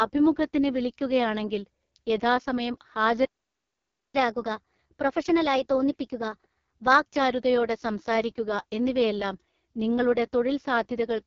അഭിമുഖത്തിന് വിളിക്കുകയാണെങ്കിൽ, യഥാസമയം ഹാജരാകുക, പ്രൊഫഷണലായി തോന്നിപ്പിക്കുക, വാക്ചാരുതയോടെ സംസാരിക്കുക എന്നിവയെല്ലാം നിങ്ങളുടെ തൊഴിൽസാധ്യതകൾക്ക്